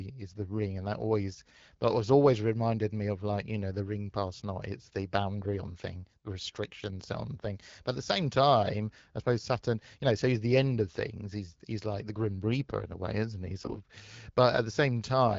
is the ring, and that always that was always reminded me of like you know the ring pass, not. It's the boundary on thing, the restrictions on thing. But at the same time, I suppose Saturn, you know, so he's the end of things. He's he's like the grim reaper in a way, isn't he? Sort of, but at the same time,